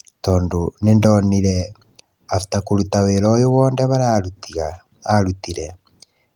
tondũ nĩndonire afta kũruta wĩra ũyũ wothe arutire,